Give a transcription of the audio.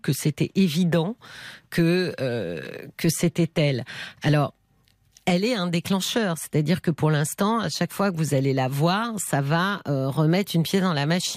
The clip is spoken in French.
que c'était évident que, que c'était elle. Alors, elle est un déclencheur. C'est-à-dire que pour l'instant, à chaque fois que vous allez la voir, ça va euh, remettre une pièce dans la machine.